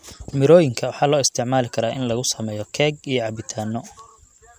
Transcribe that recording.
Mirooyinka waxaa loo isticmaali karaa in lagu sameeyo keeg iyo cabitaanno.